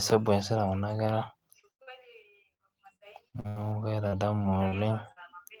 esabu eesita kuna kera, neeku kaitadamu oleng